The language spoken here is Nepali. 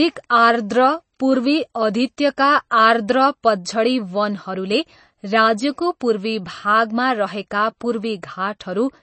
अधिक आर्द्र पूर्वी अधित्यका आर्द्र पतझडी वनहरूले राज्यको पूर्वी भागमा रहेका पूर्वी घाटहरू